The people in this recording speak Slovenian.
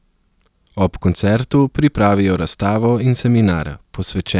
Ob koncertu pripravijo razstavo in seminar, posvečena